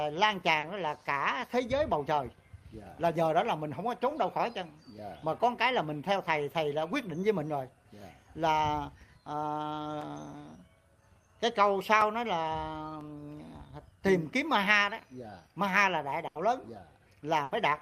lan tràn đó là cả thế giới bầu trời dạ. là giờ đó là mình không có trốn đâu khỏi chân dạ. mà con cái là mình theo thầy thầy là quyết định với mình rồi là à, cái câu sau nói là tìm kiếm ma ha đó yeah. ma ha là đại đạo lớn yeah. là mới đạt